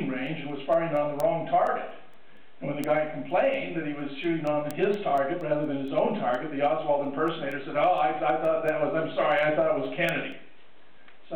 range and was firing on the wrong target. And when the guy complained that he was shooting on his target rather than his own target, the Oswald impersonator said, oh, I, I thought that was, I'm sorry, I thought it was Kennedy.